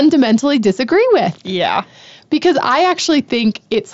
fundamentally disagree with. Yeah. Because I actually think it's